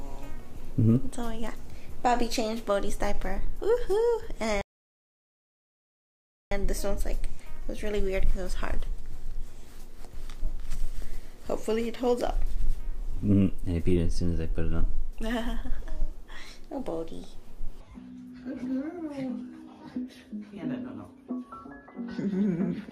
Mm -hmm. That's all we got. Bobby changed Bodhi's diaper. Woohoo! And this one's like, it was really weird because it was hard. Hopefully it holds up. Mm hmm And it beat it as soon as I put it on. oh, Bodhi. Good girl. Yeah, no, no, no.